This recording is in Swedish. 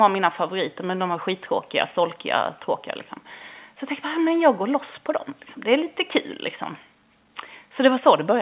var mina favoriter, men de var skittråkiga, solkiga, tråkiga liksom. Så jag tänkte bara, men jag går loss på dem. Liksom. Det är lite kul liksom. Så det var så det började.